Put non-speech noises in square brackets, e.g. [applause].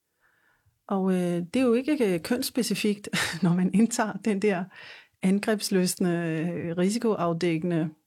Og øh, det er jo ikke øh, kønsspecifikt, [laughs] når man indtager den der angrebsløsende, øh, risikoafdækkende